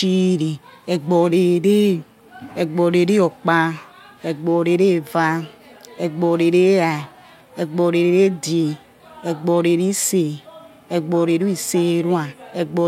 itchiri, egbori ere, egbori ere okpa, egbori ere̱ eva̱, egbori ere̱ era, egbori ere edge, egbori ere ise, egbori ere iserua, egbori